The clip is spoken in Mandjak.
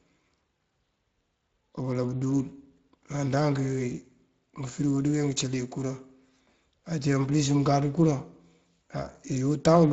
uwala bëdúu wël. Má ndank kay ngëfurigo ruka cëli dí kuraŋ. Uncí ëmplis mënkáţ kuraŋ á yutáb